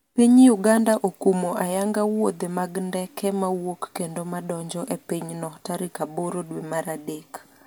piny Uganda okumo ayanga wuodhe mag ndeke mawuok kendo madonjo e pinyno tarik aboro dwe mar adek